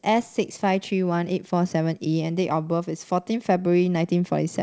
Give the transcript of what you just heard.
S six five tree one eight four seven E and date of birth is fourteen February nineteen forty